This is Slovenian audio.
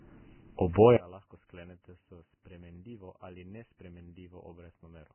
Oboja lahko sklenete s spremenljivo ali nespremenljivo obrestno mero.